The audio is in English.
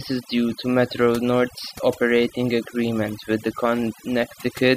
is due to Metro-North's operating agreement with the Connecticut